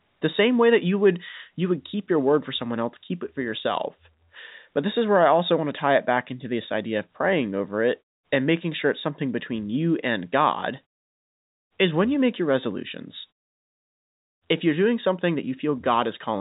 the same way that you would you would keep your word for someone else keep it for yourself but this is where i also want to tie it back into this idea of praying over it and making sure it's something between you and god is when you make your resolutions if you're doing something that you feel god is calling